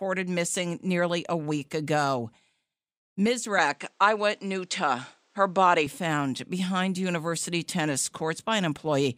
reported missing nearly a week ago. Mizrak Iwet Nuta, her body found behind university tennis courts by an employee.